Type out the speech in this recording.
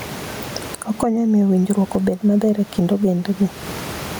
Okonyo e miyo winjruok obed maber e kind ogendini.